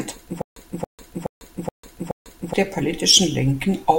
wo der politischen Linken